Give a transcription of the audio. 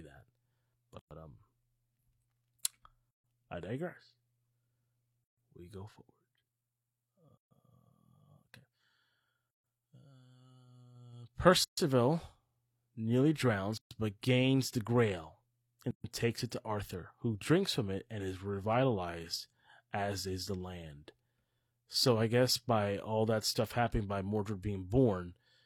that. But um, I digress. We go forward. Uh, okay. Uh, Percival nearly drowns but gains the Grail and takes it to Arthur, who drinks from it and is revitalized, as is the land. So I guess by all that stuff happening, by Mordred being born,